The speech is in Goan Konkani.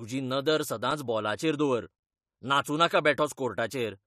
तुजी नदर सदांच बॉलाचेर दवर! नाचूं नाका बेठोच कोर्टाचेर.